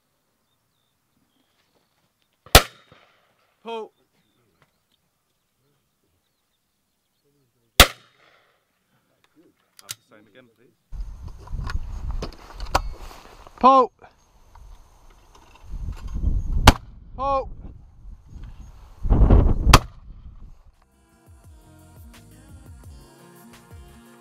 Pull. again, please. Paul! Paul!